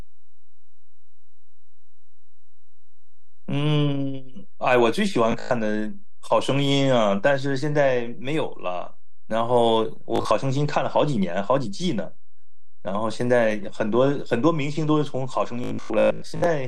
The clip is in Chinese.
嗯，哎，我最喜欢看的《好声音》啊，但是现在没有了。然后我《好声音》看了好几年，好几季呢。然后现在很多很多明星都是从《好声音》出来的。现在